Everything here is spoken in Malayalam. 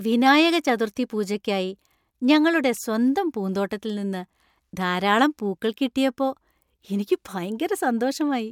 വിനായക ചതുർത്ഥി പൂജയ്ക്കായി ഞങ്ങളുടെ സ്വന്തം പൂന്തോട്ടത്തിൽ നിന്ന് ധാരാളം പൂക്കൾ കിട്ടിയപ്പോ എനിക്ക് ഭയങ്കര സന്തോഷമായി.